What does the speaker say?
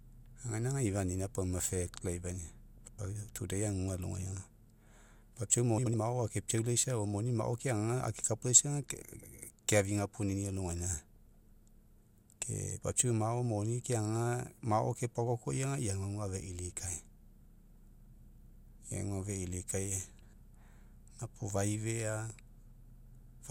gaina ifa aninapauma laifani'i. aguga alogaiga. papiau moni mao ekepiaulaisa, o moni mao keagaga akekepulaisaga, keafi gapunini alogaina, ke papiau mao, moni keagaga mao kepakokoi, ei oguagu afa eilikae, ei aguagu afa eilikae, gapuo faifea,